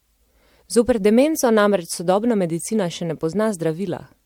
Zoper demenco namreč sodobna medicina še ne pozna zdravila!